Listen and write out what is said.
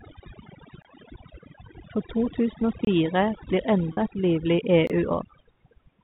Så 2004 blir enda et livlig EU-år.